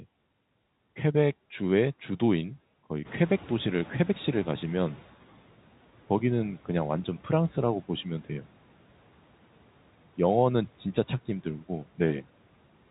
퀘벡 주의 주도인 거의 퀘벡 도시를 퀘벡시를 가시면 거기는 그냥 완전 프랑스라고 보시면 돼요. 영어는 진짜 찾기 힘들고 네.